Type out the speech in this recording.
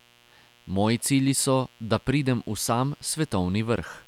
Moji cilji so, da pridem v sam svetovni vrh.